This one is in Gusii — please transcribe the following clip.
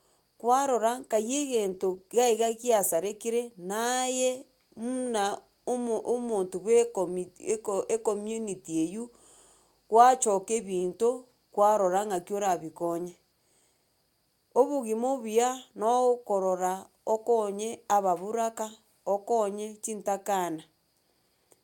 kwarora nkai egento gaiga giasarekire naye muna omo omonto bwa ecommit eco ecommunity eywo, gwachoka ebinto, kwarora ng'aki orabikonye. Obogima obuya nokorora okonye ababuraka okonye chintakana,